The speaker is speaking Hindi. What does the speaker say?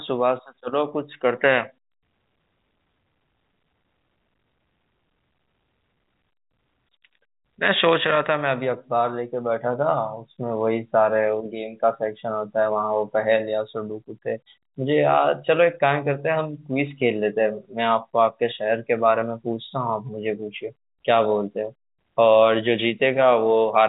सुबह से चलो कुछ करते हैं मैं सोच रहा था मैं अभी अखबार लेके बैठा था उसमें वही सारे वो गेम का सेक्शन होता है वहाँ वो पहेलियाँ सुडोकू थे मुझे याद चलो एक काम करते हैं हम क्विज खेल लेते हैं मैं आपको आपके शहर के बारे में पूछता हूँ आप मुझे पूछिए क्या बोलते हो और जो जीतेगा वो हारने